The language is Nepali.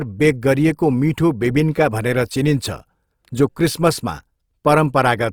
बेक गरिएको मिठो बेबिन्का भनेर चिनिन्छ जो क्रिसमसमा परम्परागत